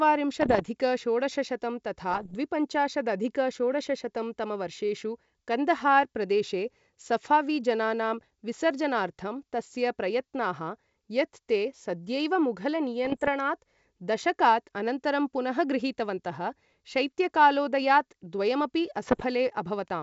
नवचत्वारिंशदधिक षोडशशतं तथा द्विपञ्चाशदधिक षोडशशतं तमवर्षेषु कन्दहार् प्रदेशे सऴावी जनानाम् विसर्जनार्थं तस्य प्रयत्नाः, यत् ते सद्यैव मुघलनियन्त्रणात् दशकात् अनन्तरं पुनः गृहीतवन्तः, शैत्यकालोदयात् द्वयमपि असफले अभवताम्।